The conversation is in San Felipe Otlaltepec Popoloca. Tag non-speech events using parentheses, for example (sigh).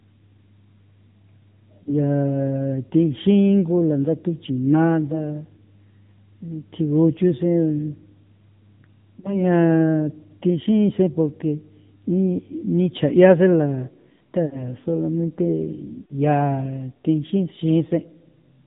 (hesitation) ya thixin ngo la nthathu chinala tji nguchu seen yaan thixin seen porque ini cha'yase la tha solamente ya thixi xi